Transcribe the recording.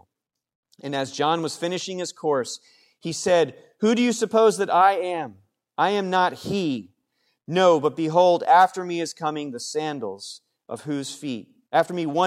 And as John was finishing his course, he said, Who do you suppose that I am? I am not he. No, but behold, after me is coming the sandals of whose feet, after me one